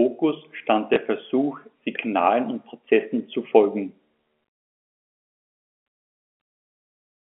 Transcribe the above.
Fokus stand der Versuch, Signalen und Prozessen zu folgen.